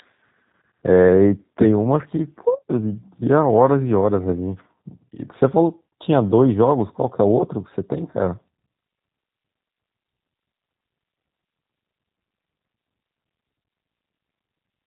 é, e tem umas que, pô, ia horas e horas ali. E você falou que tinha dois jogos, qual que é o outro que você tem, cara?